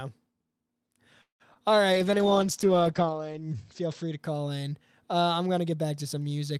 All right, if anyone wants to uh, call in, feel free to call in. Uh, I'm gonna get back to some music